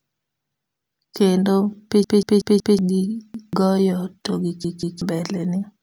Kendo picha magigoyo to giketo e mbele ni